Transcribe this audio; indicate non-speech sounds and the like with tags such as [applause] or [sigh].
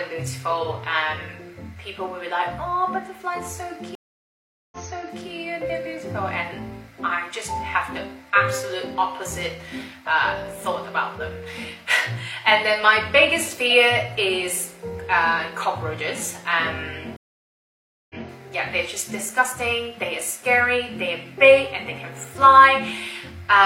them beautiful. and um, people will be like, "Oh, butterflies so cute, they're beautiful," and I just have the absolute opposite uh, thought about them. [laughs] and then my biggest fear is uh, cockroaches. Um, yeah, they're just disgusting, they are scary, they're big and they can fly,